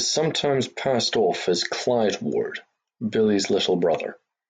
sometimes passed off as Clyde Ward, Billy's little brother.